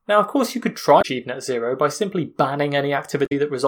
Now, of course, you could try achieve net zero by simply banning any activity that results